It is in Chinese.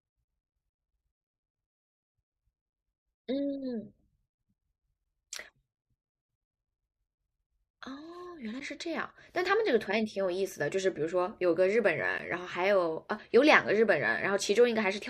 嗯，哦，原来是这样。但他们这个团也挺有意思的，就是比如说有个日本人，然后还有啊有两个日本人，然后其中一个还是跳